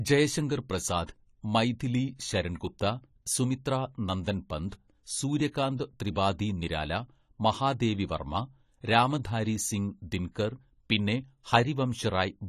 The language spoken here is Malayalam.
ജയശങ്കർ പ്രസാദ്, മൈഥിലി ശരൺ ഗുപ്ത, സുമിത്രാ നന്ദൻപന്ത്, സൂര്യകാന്ത് ത്രിപാദി നിരാലാ, മഹാദേവി വർമ്മ, രാമധാരി സിംഗ് ദിൻകർ പിന്നെ ഹരിവംശറായ്